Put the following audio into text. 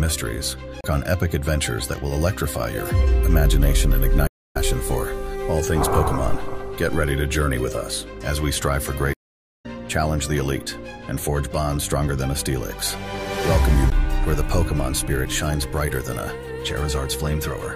mysteries, on epic adventures that will electrify your imagination and ignite passion for all things Pokemon. Get ready to journey with us as we strive for greatness, challenge the elite, and forge bonds stronger than a Steelix. Welcome you dittos where the Pokemon spirit shines brighter than a Charizard's flamethrower.